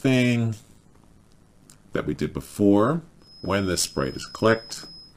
thing that we did before. When this sprite is clicked,